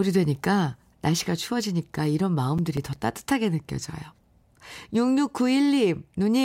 되니까, 날씨가 추워지니까 이런 마음들이 더 따뜻하게 느껴져요. 6691님, 누님,